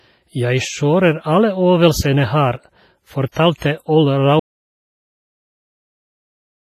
Jeg kjører alle øvelsene her, fortalte allrounderen